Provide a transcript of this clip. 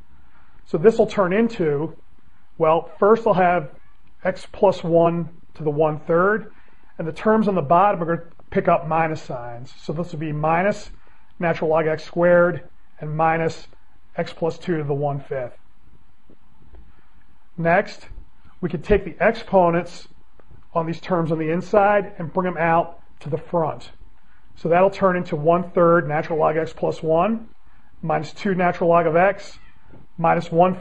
So this will turn into, well, first I'll have x plus 1 to the 1 third, and the terms on the bottom are going to pick up minus signs. So this will be minus natural log x squared and minus x plus 2 to the 1 fifth. Next, we could take the exponents on these terms on the inside and bring them out to the front. So that'll turn into 1 third natural log x plus 1 minus 2 natural log of x minus 1